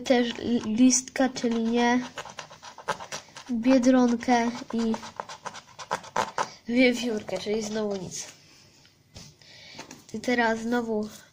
też listka, czyli nie. Biedronkę i wiewiórkę, czyli znowu nic. I teraz znowu